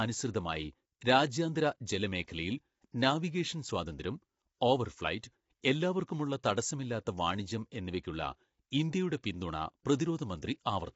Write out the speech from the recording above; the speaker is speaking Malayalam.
അനുസൃതമായി രാജ്യാന്തര ജലമേഖലയിൽ, നാവിഗേഷൻ സ്വാതന്ത്ര്യം, ഓവർ ഫ്ലൈറ്റ്, എല്ലാവർക്കുമുള്ള തടസ്സമില്ലാത്ത വാണിജ്യം എന്നിവയ്ക്കുള്ള ഇന്ത്യയുടെ പിന്തുണ പ്രതിരോധ മന്ത്രി ആവർത്തിച്ചു.